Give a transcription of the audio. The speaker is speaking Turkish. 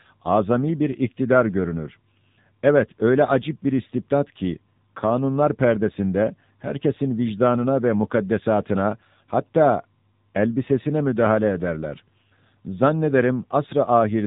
azami bir iktidar görünür. Evet, öyle acip bir istibdat ki kanunlar perdesinde herkesin vicdanına ve mukaddesatına hatta elbisesine müdahale ederler. Zannederim asr-ı ahirde